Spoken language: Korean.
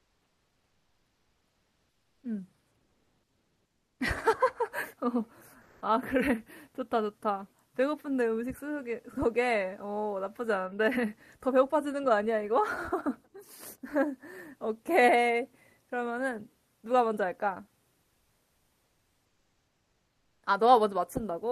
응. 어, 아, 그래. 좋다, 좋다. 배고픈데 음식 쓰게, 속에, 어, 나쁘지 않은데. 더 배고파지는 거 아니야, 이거? 오케이. 그러면은, 누가 먼저 할까? 아, 너가 먼저 맞춘다고?